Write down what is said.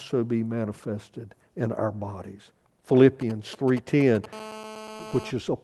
be manifested in our bodies. Philippians 3:10, which is a